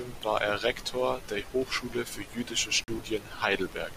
war er Rektor der Hochschule für Jüdische Studien Heidelberg.